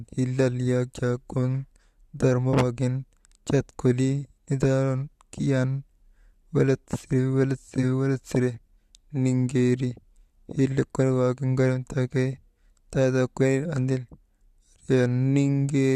hilal yak jaa gun, dar maba gin cat kolii indan Kiyan, welet sire, welet sire, welet sire, niŋgeeri hillek konik waagin ŋarim taa kiri taadaa konin anil andriyan niŋgeerin